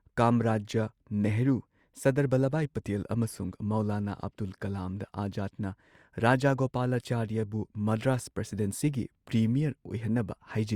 ꯀꯝꯔꯥꯖꯗ ꯅꯦꯍꯔꯨ, ꯁꯔꯗꯥꯔ ꯚꯜꯕꯚꯥꯏ ꯄꯇꯦꯜ ꯑꯃꯁꯨꯡ ꯃꯧꯂꯥꯅꯥ ꯑꯕꯗꯨꯜ ꯀꯂꯥꯝ ꯑꯥꯖꯥꯗꯅ ꯔꯥꯖꯥꯒꯣꯄꯥꯂꯥꯆꯥꯔꯤꯕꯨ ꯃꯗ꯭ꯔꯥꯁ ꯄ꯭ꯔꯦꯁꯤꯗꯦꯟꯁꯤꯒꯤ ꯄ꯭ꯔꯤꯃꯤꯌꯔ ꯑꯣꯏꯍꯟꯅꯕ ꯍꯥꯏꯖꯈꯤ꯫